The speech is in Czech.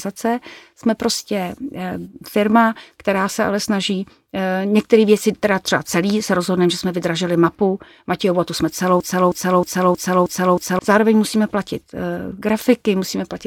jsme prostě eh, firma, která se ale snaží eh, některé věci, teda třeba celý, se rozhodneme, že jsme vydražili mapu, Matějovu tu jsme celou zároveň musíme platit eh, grafiky, musíme platit